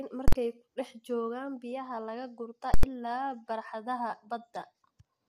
markay ku dhex joogaan biyaha laga guurta ilaa barxadaha badda.